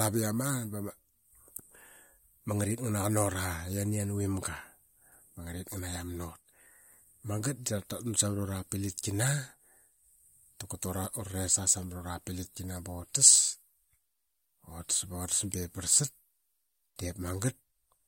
lavia ba ma angariqit nganaqa nut ngan na yie na vimga ba ma angarit qit ngana qiam nut. Magat da ra ratmat i ra kut tama res aa sa mra ura pilitkina ba ut tas. Utas ba ip magat